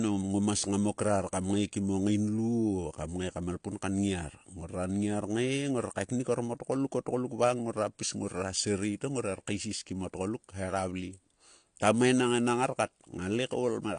no ngom sngam o krar kam ngae kim o ngeinlu o kam ngae elpun kangiar. Ngrora ngiar ngae ngor kaekni orom otgoluk, otgoluk. Vang ngrora pis ngrora pis ngora sireito ngrer keisis kim o tgoluk hera vle. Ta mainang enang ngar kat. Ngale koul ma